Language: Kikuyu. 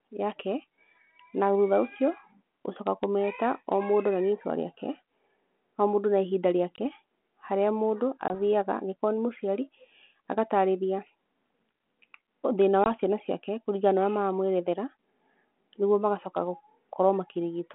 yake, na thutha ũcio gũcoka kũmeta o mũndũ na rĩtwa rĩake, o mũndũ na ihinda rĩake, harĩa mũndũ athaiga, angĩkorwo nĩ mũciari, agatarĩria thĩna wa ciana ciake kũringana na ũrĩa maramwerethera nĩguo magacoka gũkorwo makĩrigitwo.